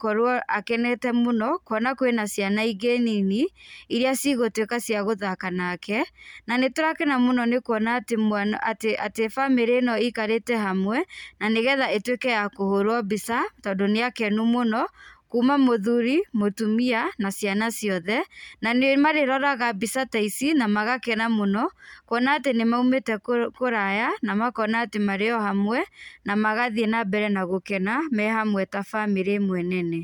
egũkorũo akenete mũno kuona kwĩna ciana ingĩ nini iríĩ cigũtuĩka cia gũthaka nake. Na nĩtũrakena mũno nĩ kuona atĩ bamĩrĩ ĩno ĩikarĩte hamwe na nĩgetha ĩtuĩke ya kũhũrũo mbica tondu nĩ akenu mũno, kuuma mũthuri, mũtumia na ciana ciothe. Na nĩ marĩroraga mbica ta ici na magakena mũno kuona atĩ nĩ moimĩte kũraya na makona atĩ marĩo hamwe, na magathiĩ nambere gũkena me hamwe ta bamĩrĩ ĩmwe nene.